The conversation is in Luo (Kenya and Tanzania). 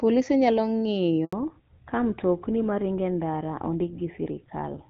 Polise nyalo ng'iyo ka mtokni maringo e ndara ondiki gi sirkal.